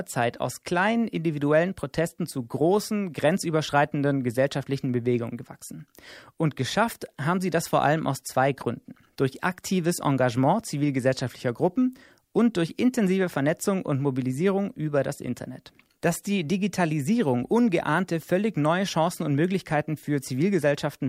Zeit aus kleinen individuellen Protesten zu großen, grenzüberschreitenden gesellschaftlichen Bewegungen gewachsen. Und geschafft haben sie das vor allem aus zwei Gründen. Durch aktives Engagement zivilgesellschaftlicher Gruppen und durch intensive Vernetzung und Mobilisierung über das Internet dass die Digitalisierung ungeahnte, völlig neue Chancen und Möglichkeiten für Zivilgesellschaften